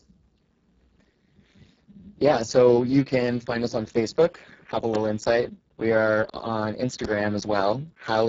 Yeah, so you can find us on Facebook, have a little insight. We are on Instagram as well, Hali